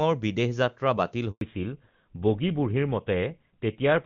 বিদেশ যাত্ৰা বাতিল হৈছিল বগী বুঢ়ীৰ মতে তেতিয়াৰ